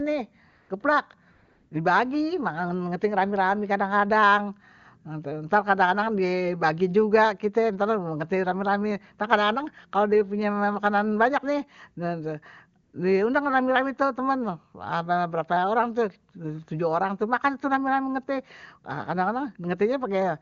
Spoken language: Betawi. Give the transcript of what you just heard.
nih geplak dibagi. ngeteh rame rame ntar kadang kadang punya makanan banyak nih diundang rame rame ama tuh teman ada tujuh orang nihtuh, makan rame rame tuh ngeteh, kadang kadang ngetehnye pake